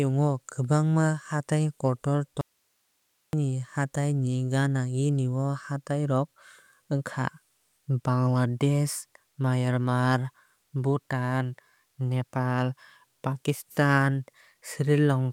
o kwbangma hatai kotor Chini hatai ni gana gini ni hatai rok ongkha Bangladesh Myanmar Bhutan Nepal Pakistan Sri